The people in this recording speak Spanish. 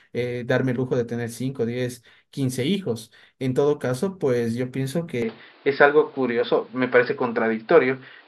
eh, darme el lujo de tener 5 10 15 hijos. En todo caso, pues yo pienso que es algo curioso, me parece contradictorio,